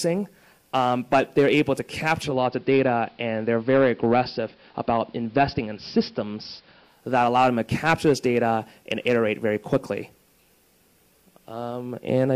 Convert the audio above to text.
Um, but they're able to capture lots of data, and they're very aggressive about investing in systems that allow them to capture this data and iterate very quickly. Um, and I